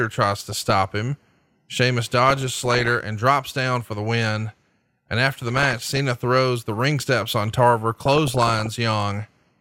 tries to stop him. Sheamus dodges Slater and drops down for the win. And after the match, Cena throws the ring steps on Tarver, clotheslines Young,